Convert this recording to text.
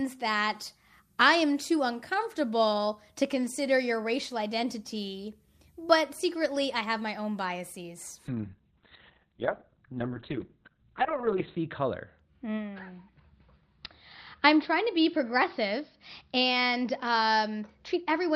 that I am too uncomfortable to consider your racial identity, but secretly I have my own biases. Hmm. Yep. Number two, I don't really see color. Hmm. I'm trying to be progressive and um, treat everyone